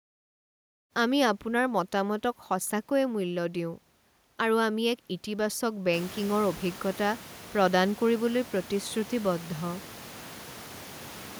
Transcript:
আমি আপোনাৰ মতামতক সঁচাকৈয়ে মূল্য দিওঁ, আৰু আমি এক ইতিবাচক বেংকিঙৰ অভিজ্ঞতা প্ৰদান কৰিবলৈ প্ৰতিশ্ৰুতিবদ্ধ।